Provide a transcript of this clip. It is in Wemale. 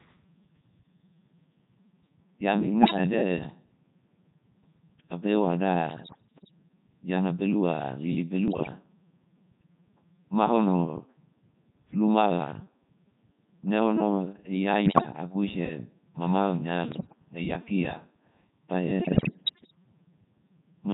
Yami ina hede apewa ada yana pelua lili pelua mahono luma nehono yaya akuise mamau ni alu yakia. Pai